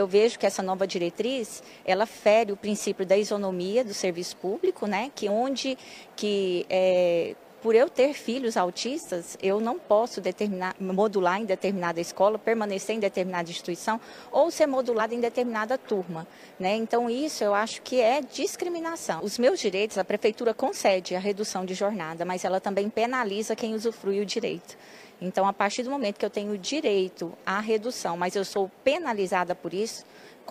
eu vejo que essa nova diretriz, ela fere o princípio da isonomia do serviço público, né, que onde que é, por eu ter filhos autistas, eu não posso determinar, modular em determinada escola, permanecer em determinada instituição ou ser modulada em determinada turma. Né? Então, isso eu acho que é discriminação. Os meus direitos, a prefeitura concede a redução de jornada, mas ela também penaliza quem usufrui o direito. Então, a partir do momento que eu tenho direito à redução, mas eu sou penalizada por isso,